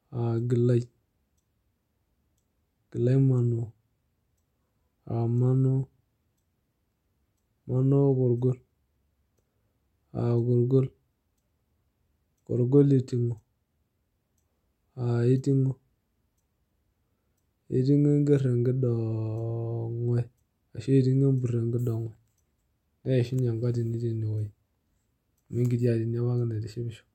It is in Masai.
Ah gilai? Gilai manoi. Ah manoi? Manoi korgol. Ah korgol? Korgol iting'o. Ah iting'o? Iting'o enker enkidoong'oi. Ashu iting'o empur enkidong'oi. Neishunye enkatini tinewueji. Amu enkti atini apake naitishipisho.